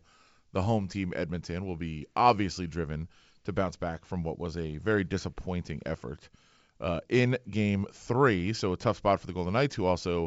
the home team Edmonton will be obviously driven to bounce back from what was a very disappointing effort uh, in game three. So a tough spot for the Golden Knights, who also